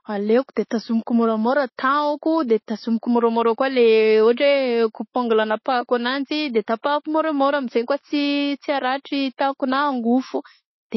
aleko de tazomiko môramôra tagnako de tazomiko môramôra kôa le hoe ôhatra hoe coupe ongle anapahako ananjy de tapahako môramôra amzay ko tsy tsy aratry tagnako na angofo